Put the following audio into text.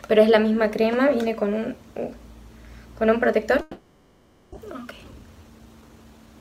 pero es la misma crema, viene con un, uh, con un protector.